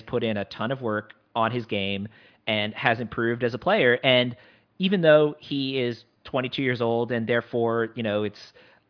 put in a ton of work on his game and has improved as a player. And even though he is 22 years old and therefore, you know, it's